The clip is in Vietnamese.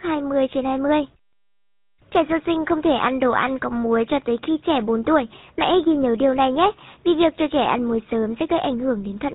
20 trên 20. Trẻ sơ sinh không thể ăn đồ ăn có muối cho tới khi trẻ 4 tuổi. Mẹ ghi nhớ điều này nhé, vì việc cho trẻ ăn muối sớm sẽ gây ảnh hưởng đến thận